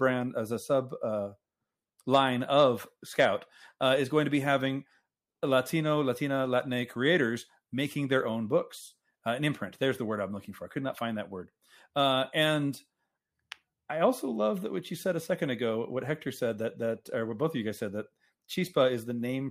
brand, as a sub uh, line of Scout, uh, is going to be having Latino, Latina, Latine creators making their own books uh, an imprint. There's the word I'm looking for. I could not find that word. Uh, and I also love that what you said a second ago, what Hector said that that or what both of you guys said that Chispa is the name